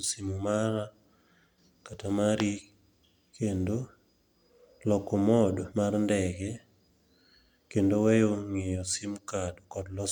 simu mara kata mari kendo, loko mode mar ndege. Kendo weyo ng'iyo sim card kod loso